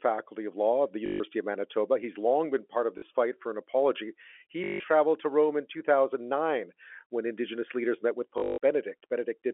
Faculty of Law of the University of Manitoba. He's long been part of this fight for an apology. He even traveled to Rome in 2009 when Indigenous leaders met with Pope Benedict. Benedict did